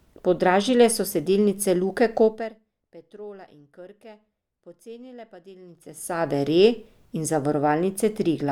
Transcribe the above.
Podražile so se delnice Luke Koper, Petrola in Krke, pocenile pa delnice Save Re in Zavarovalnice Triglav.